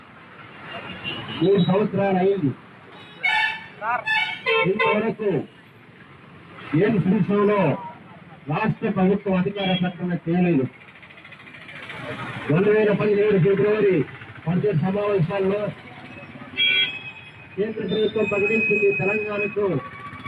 మూడు సంవత్సరాలు అయింది ఇంతవరకు ఎయిమ్స్ విషయంలో రాష్ట్ర ప్రభుత్వం అధికార ప్రకటన చేయలేదు రెండు వేల పదిహేడు ఫిబ్రవరి బడ్జెట్ సమావేశాల్లో కేంద్ర ప్రభుత్వం ప్రకటించింది తెలంగాణకు